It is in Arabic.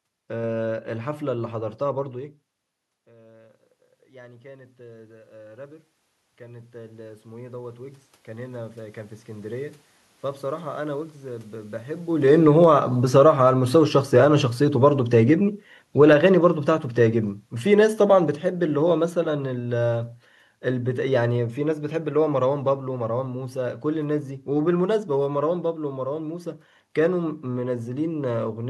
آه، الحفلة اللي حضرتها برضو ايه آه، يعني كانت آه، آه، رابر كانت ال- اسمه ايه دوت ويجز كان هنا في كان في اسكندرية فبصراحة انا ويجز ب- بحبه لان هو بصراحة على المستوى الشخصي انا شخصيته برضو بتعجبني والاغاني برضو بتاعته بتعجبني في ناس طبعا بتحب اللي هو مثلا ال البت... يعني في ناس بتحب اللي هو مروان بابلو ومروان موسى كل الناس دي وبالمناسبة هو مروان بابلو ومروان موسى كانوا منزلين أغنية